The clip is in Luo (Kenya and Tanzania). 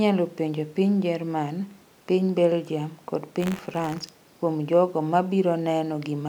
Inyalo penjo piny Jerman, piny Belgium kod piny France kuom jogo ma ibiro neno gima